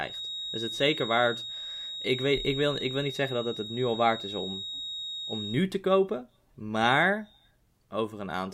krijgt. Dus het zeker waard. Ik, weet, ik, wil, ik wil niet zeggen dat het het nu al waard is om, om nu te kopen. Maar over een aantal